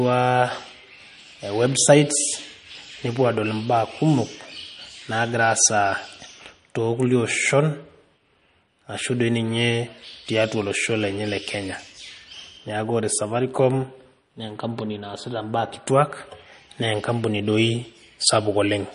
atua ee website nepuo adol imbaa kumok nagira aasa to kulie oshon ashu dii ninye tiatua olosho le Kenya neaku ore safaricom naa ekapuni naasita imba a kituak naa ekapuni doi sapuk oleng.